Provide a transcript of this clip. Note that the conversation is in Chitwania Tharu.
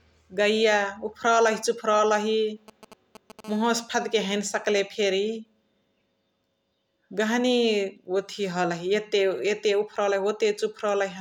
गैया उफरलही चुफरलहि, मुहवसे फदके हैने सकले फेरी गहनी ओथी हलही एते उफरलही ओते चुफरलही